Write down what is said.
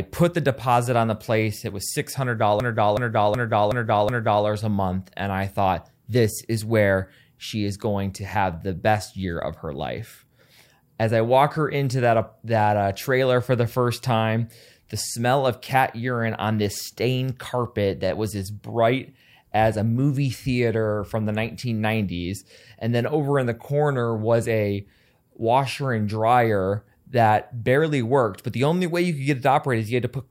put the deposit on the place. It was $600 a month. And I thought, this is where she is going to have the best year of her life. As I walk her into that, uh, that uh, trailer for the first time, the smell of cat urine on this stained carpet that was as bright as a movie theater from the 1990s. And then over in the corner was a washer and dryer that barely worked, but the only way you could get it to operate is you had to put